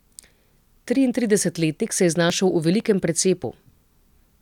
Triintridesetletnik se je znašel v velikem precepu.